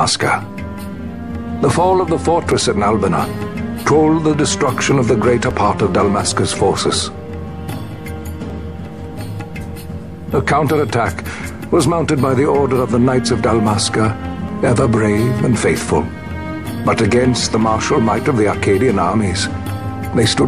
Dalmasca. The fall of the fortress at Nalbina told the destruction of the greater part of Dalmasca's forces. A counterattack was mounted by the order of the Knights of Dalmasca, ever brave and faithful. But against the martial might of the Archadian armies, they stood